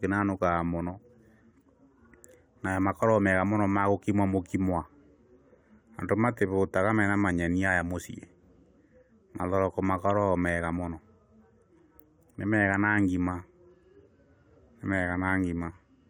kĩnanũkakaga mũno, na makorogo mega mũno ma gũkima mũkimwa, andũ matĩvũũtaga mena manyeni aya mũciĩ, mathoroko makorogo mega mũno nĩmega na ngima ni mega ngima